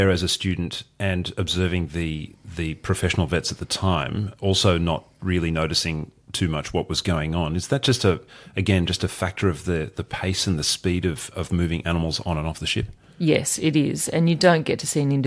as a student and observing the the professional vets at the time, also not really noticing too much what was going on. Is that just a again just a factor of the the pace and the speed of of moving animals on and off the ship? Yes, it is. And you don't get to see an